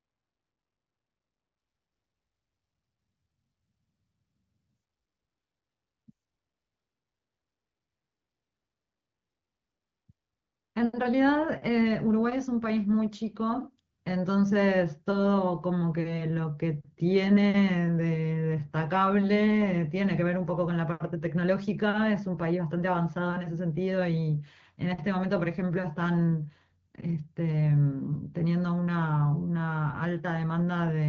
En realidad, eh, Uruguay es un país muy chico, entonces todo como que lo que tiene de destacable eh, tiene que ver un poco con la parte tecnológica. Es un país bastante avanzado en ese sentido y en este momento, por ejemplo, están este, mm, teniendo una, una alta demanda de,